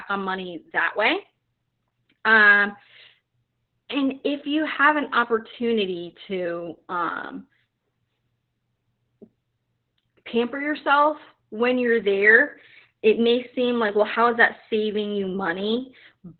on money that way. Um, and if you have an opportunity to um, pamper yourself when you're there it may seem like well how is that saving you money